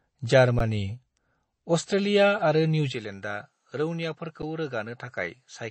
Germany, Australia आरो निउजिलेन्दआ रौनियाफोरखौ रोगानो थाखाय